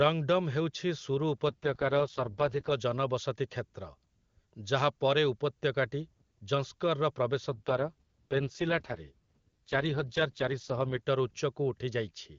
ରଙ୍ଗ୍‌ଡମ୍' ହେଉଛି ସୁରୁ ଉପତ୍ୟକାର ସର୍ବାଧିକ ଜନବସତି କ୍ଷେତ୍ର, ଯାହା ପରେ ଉପତ୍ୟକାଟି ଯଂସ୍କର୍‌ର ପ୍ରବେଶ ଦ୍ୱାର, ପେନ୍‌ସି-ଲା ଠାରେ, ଚାରିହଜାର ଚାରିଶହ ମିଟର ଉଚ୍ଚକୁ ଉଠିଯାଇଛି ।